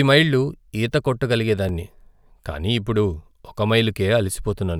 మైళ్ళు ఈత కొట్టగలిగేదాన్ని కానీ ఇప్పుడు ఒక మైలుకే అలసిపోతున్నాను.